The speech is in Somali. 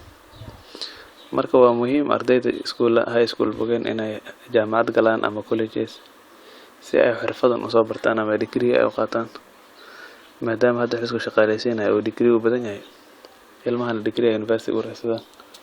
Marka, waa muhiim ardeyda skuulada high school bogeen in aay jamacad galaan ama colleges si ay xirfada usoobartaan ama degree ay qaataan maadama hada waxa la iskushaqaaleysiinaya uu degree u badanyahay, ilmahana degree university ugu raadsadaan.